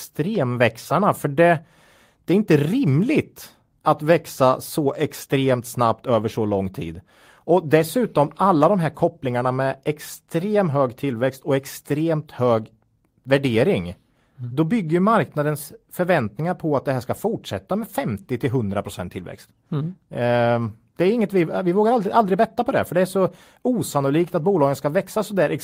extremväxarna för det. Det är inte rimligt att växa så extremt snabbt över så lång tid. Och dessutom alla de här kopplingarna med extrem hög tillväxt och extremt hög värdering. Mm. Då bygger marknadens förväntningar på att det här ska fortsätta med 50 till 100 tillväxt. Mm. Eh, det är inget vi, äh, vi vågar aldrig, aldrig betta på det, för det är så osannolikt att bolagen ska växa så där